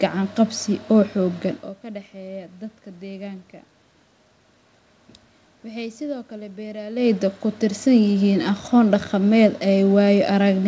gacan qabsi oo xooggan oo ka dhexeeya dadka deegaanka. Waxay sidoo kale beeraleyda ku tiirsan yihiin aqoon dhaqameed ay waayo aragnimo